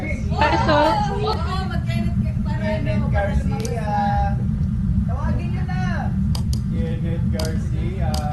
Paso. Oo, mag-Kenneth Kenneth Garcia. Tawagin niyo na. Kenneth Garcia.